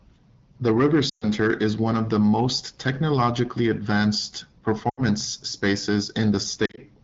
The RiverCenter is one of the most technologically advanced performance spaces in the state.